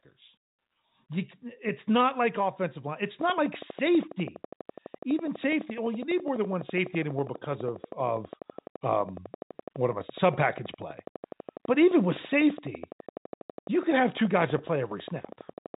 You, it's not like offensive line. It's not like safety. Even safety. Well, you need more than one safety anymore because of of um, what am I sub package play. But even with safety, you could have two guys that play every snap.